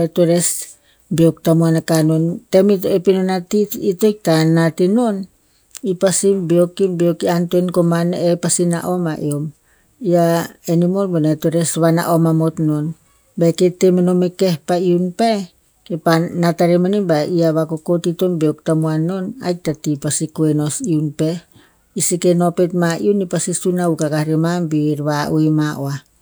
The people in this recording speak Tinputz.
o to nes beok tamuan akah non, tem ito ep inon ti ir to ita nat enon, ir pasi beok kir beok ki antoen koman eh pasi naom a eom. I a animal boneh to nes naom amot non. Ba e ke temenom a keh pa iun pe, kir pa nat a rer mani ba i a va kokot i to beok tamuan non. Ahik ta ti pasi kwe nos iun pe. I seke noh pet ma iun, ir pasi sun a huk aka rer ma bi ir va oema oa.